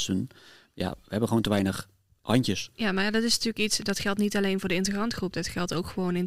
ja, we hebben gewoon te weinig handjes. Ja, maar dat is natuurlijk iets dat geldt niet alleen voor de integrantgroep. Dat geldt ook gewoon in het